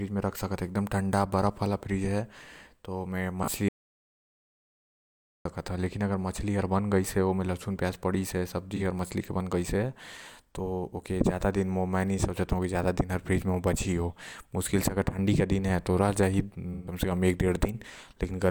रख सकत हस फ्रिज म चाहे कितनूहू ठंडा हो लेकिन जो मछली में अदरक लहसुन पड़ गाइस है। त ओ मछली सकत हस काबर की मोला नि लगत हे। कि ओ ज्यादा दिन तक बच ही ओहार आऊ अगर ठंडी के दिन हे तो ओ बच भी सकत है। ओहि अगर